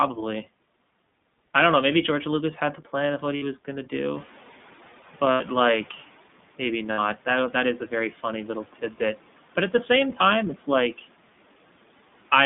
probably. I don't know. Maybe George Lucas had the plan of what was gonna do, but like maybe not. That that is a very funny little tidbit. But at the same time, it's like